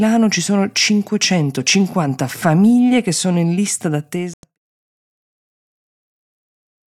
Milano ci sono 550 famiglie che sono in lista d'attesa per l'adozione. Questo